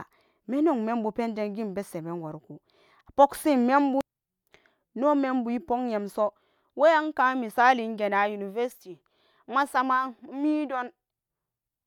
me nyan membu pen jangin besemen warko pogsin membu nomembu ipog yemso weyanka misali ngena university masamen midon